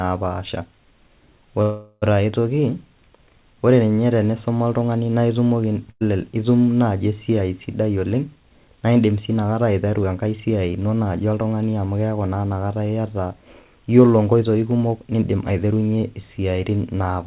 napaaasha. Wore ae toki, wore ninye tenisuma oltungani naa itumoki, elele itum naaji esiai sidai oleng', naa indim sii inakata aiteru enkae siai ino naaji oltungani amu keeku naa inakata iyata, iyielo inkoitoi kumok niidim aiterunye isiatin